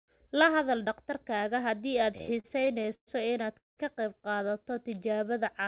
La hadal dhakhtarkaaga haddii aad xiisaynayso inaad ka qayb qaadato tijaabada